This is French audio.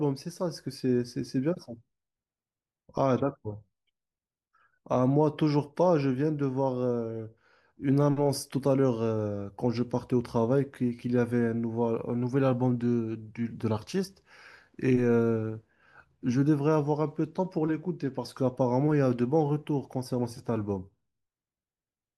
album. C'est ça, est-ce que c'est c'est- c'est bien ça? Ah, d'accord. Ah, moi, toujours pas. Je viens de voir euh, une annonce tout à l'heure euh, quand je partais au travail qui- qu'il y avait un nouveau, un nouvel album de, du- de l'artiste. Et euh, Je devrais avoir un peu de temps pour l'écouter parce qu'apparemment, il y a de bons retours concernant cet album.